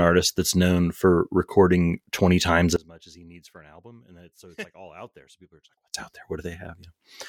artist that's known for recording twenty times out there? What do they have?" You know?